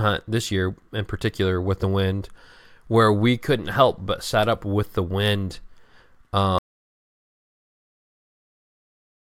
hunt this year in particular with the wind, where we couldn't help but set up with the wind um,